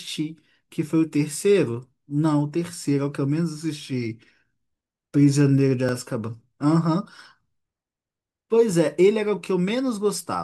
assisti, que foi o terceiro. Não, o terceiro é o que eu menos assisti, Prisioneiro de Azkaban. Aham. Pois é, ele era o que eu menos gostava,